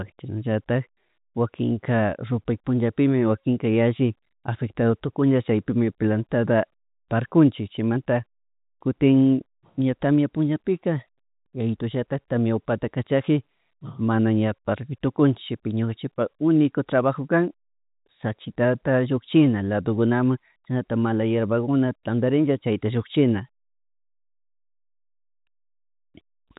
shinallatak wakinka rupay punchapi wakinkia yalli afectado tukunla chaypimi plantata tarpunchik chaymanta cutin ña tamia punchapika yayatullatitak tamia upata cachaji mana ña tarpuy tukunchik chay pi ñukachik unico trabajo kan sachitata llukchina ladokunamana chashanallata mala hiervakuna tantarincha chayta llukchina.